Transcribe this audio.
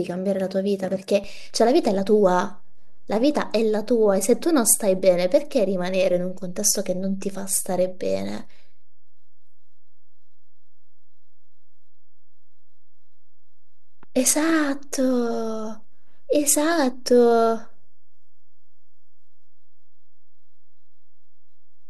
cambiare la tua vita perché cioè, la vita è la tua, la vita è la tua e se tu non stai bene perché rimanere in un contesto che non ti fa stare bene? Esatto, esatto,